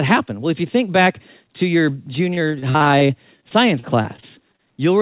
happen? Well, if you think back to your junior high science class, you'll